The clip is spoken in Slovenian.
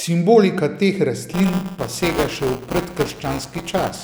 Simbolika teh rastlin pa sega še v predkrščanski čas.